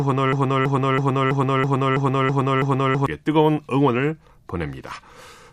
투혼을 뜨거운 응원을 보냅니다.